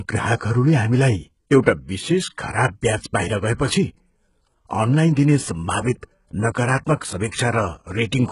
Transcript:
ग्राहकहरूले हामीलाई एउटा विशेष खराब ब्याच बाहिर गए पछि अनलाइन दिने सम्भावित नकारात्मक समीक्षा र रेटिङको